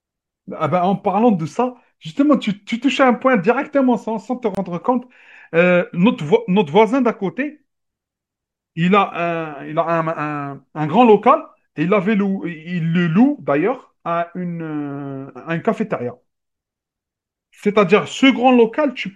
ah bah, en parlant de ça, justement, tu, tu touches à un point directement sans, sans te rendre compte. Euh, notre, vo- notre voisin d'à côté, il a, un, il a un, un- un grand local et il avait lou- il le loue d'ailleurs à une, euh, à une cafétéria. C'est-à-dire, ce grand local, tu